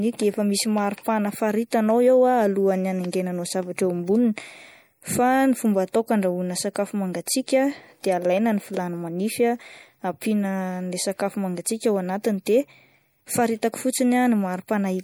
efa misy maripana faritanao eo ah alohan'ny anengenanao zavatra eo amboniny, fa ny fomba ataoko andrahoana sakafo mangatsiaka de alaina ny vilany manify ah ampiana ilay sakafo mangatsiaka ao anatiny de faritako fotsiny ny maripana